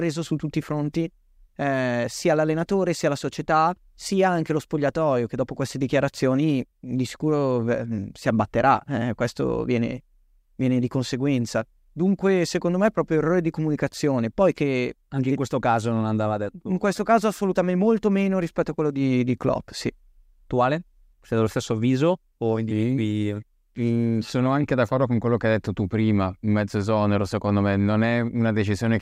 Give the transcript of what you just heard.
reso su tutti i fronti, eh, sia l'allenatore, sia la società, sia anche lo spogliatoio, che dopo queste dichiarazioni di sicuro eh, si abbatterà, eh, questo viene, viene di conseguenza. Dunque, secondo me è proprio errore di comunicazione. Poi che... Anche in questo caso non andava detto. In questo caso assolutamente molto meno rispetto a quello di, di Klopp, sì. Tu Sei dello stesso avviso o individui... Sì. Mm, sono anche d'accordo con quello che hai detto tu prima, in mezzo esonero secondo me, non è una decisione